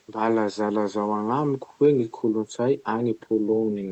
Mba lazalazao agnamiko hoe ny kolotsay agny Polonina?